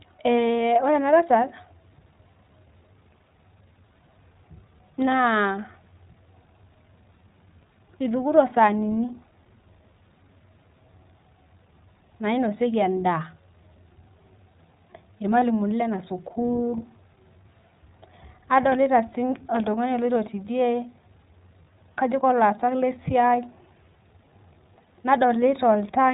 ore enatasat na itukito saanini nainosieki endaa irmalimulini lenasukul adolta si oltungani oloito tidie kajo olaasak lesiai nadolta